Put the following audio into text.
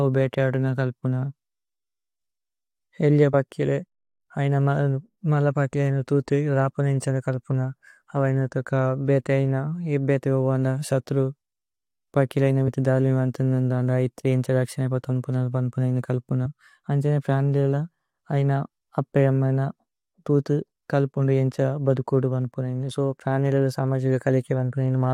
അവബേതേ അദുന കല്പുന। ഏല്ല പകിലേ അയ്ന മല്ല പകിലേ അയ്നു തുതു। രാപുന ഏന്ഛന കല്പുന അവയിനതുക ബേതേ। അയ്ന ഇബ്ബേതേ ഓവന്ദ സഥ്രു പകിലേ അയ്ന വിതി। ധലി വന്തന്ദന്ദ അയ്തി ഏന്ഛ ലക്ശനൈ പതു। മന്പുന ഏന്ഛ കല്പുന ഉന്ജന് പ്രാനിഗിലേല। അയ്ന അപ്പേ അമ്മന തുതു കല്പുന്ദ ഏന്ഛ। ബദുകോദു മന്പുന ഏന്സോ പ്രാനിഗിലേല സമജിഗ। കലേക മന്പുന ഏന്നു